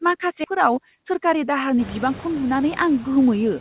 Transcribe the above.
माखासे हादोरफोराव सोरखारि दाहारनि बिबांखौ नुनानै आं गोमोयो।